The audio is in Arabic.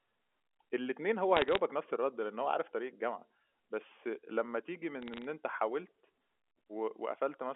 الاتنين هو هيجاوبك نفس الرد لأن هو عارف طريق الجامعة، بس لمّا تيجي من إن أنت حاولت وقفلت